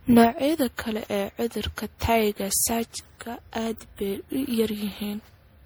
Noocyada kale ee cudurka Tayka Sachka aad bay u yar yihiin.